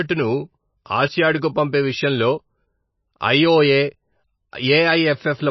జట్టును ఆసియాడ్కు పంపే విషయంలో ఐఓఏ, ఏఐఎఫ్ఎఫ్ల